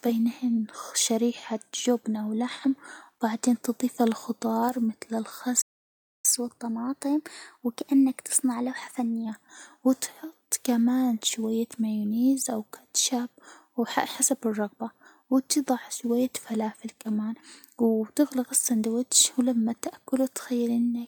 بينهم خ شريحة جبنة ولحم، وبعدين تضيف الخضار مثل الخس والطماطم، وكأنك تصنع لوحة فنية، وتحط كمان شوية مايونيز أو كاتشاب حسب الرغبة، وتضع شوية فلافل كمان، وتغلق الساندويتش، ولما تأكله تخيل إنك